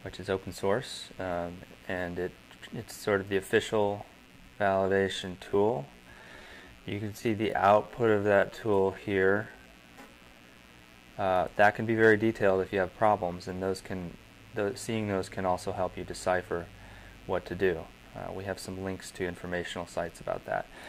which is open source, um, and it it's sort of the official validation tool. You can see the output of that tool here. Uh, that can be very detailed if you have problems, and those can the, seeing those can also help you decipher what to do. Uh, we have some links to informational sites about that.